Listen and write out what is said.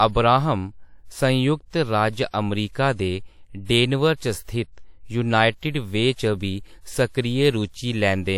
Abraham संयुक्त राज्य अमरीका दे डेनवर च स्थित यूनाइटेड वे च बी सक्रिय रुचि लैंदे